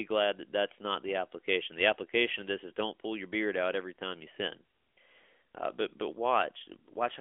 glad that that's not the application. The application of this is don't pull your beard out every time you sin. Uh, but but watch watch how